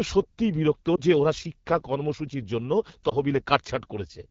সত্যিই বিরক্ত যে ওরা শিক্ষা কর্মসূচির জন্য তহবিলে কাটছাঁট করছে।